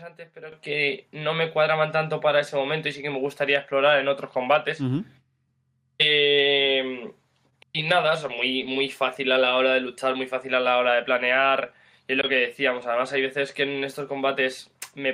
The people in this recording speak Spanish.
interesantes, pero que no me cuadraban tanto para ese momento y sí que me gustaría explorar en otros combates. eh, y nada, es muy, muy fácil a la hora de luchar, muy fácil a la hora de planear. es lo que decíamos. Además, hay veces que en estos combates me